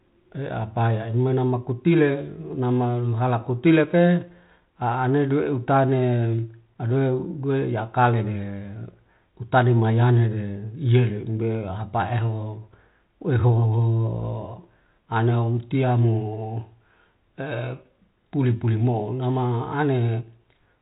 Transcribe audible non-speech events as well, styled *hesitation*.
Eapya emai nama kutile nama luhal kutileke aane duwe utane *hesitation* duwe ikalade itani mayanede iyele unde hapa eho wehoho ane umtiamo *hesitation* pulepule moun nama ane